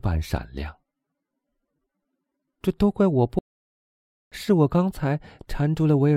般闪亮。这都怪我不是我刚才缠住了威尔